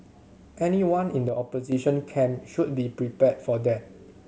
anyone in the opposition camp should be prepared for that